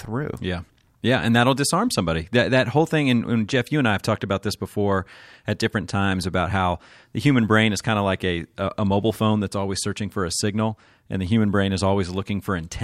through? Yeah. Yeah, and that'll disarm somebody. That that whole thing, and, and, Jeff, you and I have talked about this before at different times about how the human brain is kind of like a, a mobile phone that's always searching for a signal, and the human brain is always looking for intent.